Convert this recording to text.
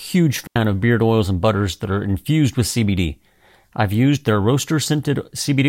huge fan of beard oils and butters that are infused with CBD. I've used their roaster scented CBD